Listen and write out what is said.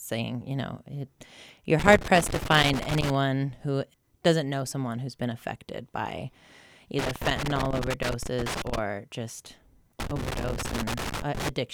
saying, you know, it, you're hard pressed to find anyone who doesn't know someone who's been affected by either fentanyl overdoses or just overdose and uh, addiction